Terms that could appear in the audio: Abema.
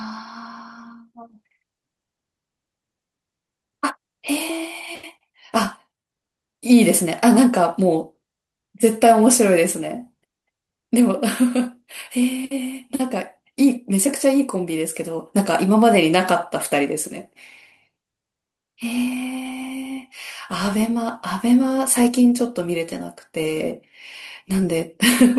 あ。あ、へえ。あ、いいですね。あ、なんかもう、絶対面白いですね。でも へえ。なんか、いい、めちゃくちゃいいコンビですけど、なんか今までになかった二人ですね。へえ、アベマ、アベマ最近ちょっと見れてなくて、なんで、